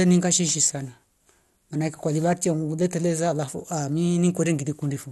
ninga siishi sana maanae kulivatia umungule teleza alafu amaani kure ngirikunde nginifo